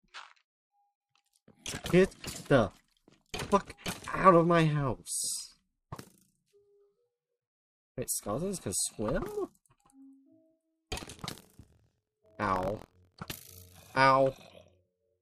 Get the fuck out of my house! Wait, skeletons can swim? Ow. Ow.